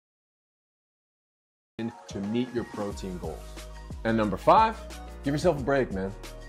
in to meet your protein goals. And number five, give yourself a break, man.